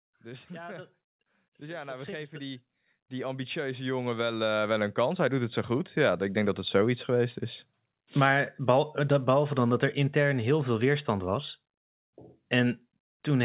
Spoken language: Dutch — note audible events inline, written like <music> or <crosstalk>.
Dus ja, <laughs> dus ja nou, we geven die, die ambitieuze jongen wel, wel een kans. Hij doet het zo goed. Ja, ik denk dat het zoiets geweest is. Maar behalve dan dat er intern heel veel weerstand was... En toen